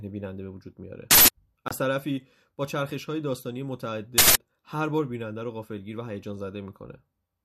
بیننده به وجود میاره. از طرفی با چرخش‌های داستانی متعدد هر بار بیننده رو غافلگیر و هیجان زده میکنه.